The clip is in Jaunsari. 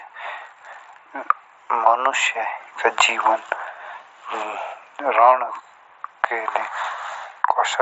मनुष्ये कोसा